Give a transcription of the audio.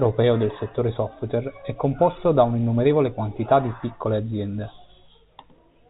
europeo del settore software è composto da un'innumerevole quantità di piccole aziende.